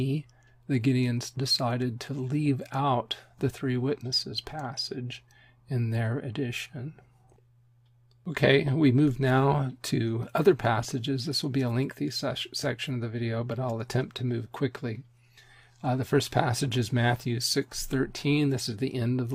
me, the Gideons decided to leave out the three witnesses passage in their edition. Okay, we move now to other passages. This will be a lengthy section of the video, but I'll attempt to move quickly. Uh, the first passage is Matthew 6:13. This is the end of the